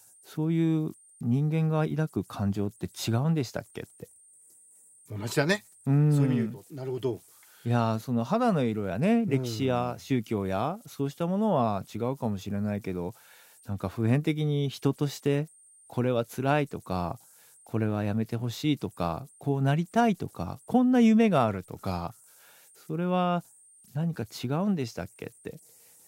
そういう人間が抱く感情って違うんでしたっけって同じだねうんそういう意味で言うとなるほどいやその肌の色やね歴史や宗教やそうしたものは違うかもしれないけどなんか普遍的に人としてこれは辛いとかこれはやめてほしいとかこうなりたいとかこんな夢があるとかそれは何か違うんでしたっけって